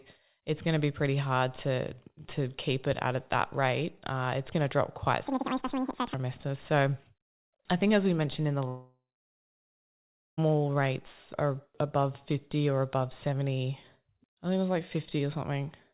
it's going to be pretty hard to to keep it at that rate, uh, it's going to drop quite significantly, especially when you hit third trimester. So, I think as we mentioned in the normal rates are above 50 or above 70. I think it was like 50 or something.